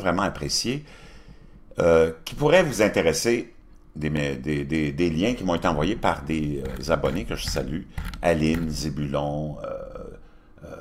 vraiment apprécié. Euh, qui pourraient vous intéresser des, liens qui m'ont été envoyés par des euh, abonnés que je salue. Aline, Zébulon, euh, euh,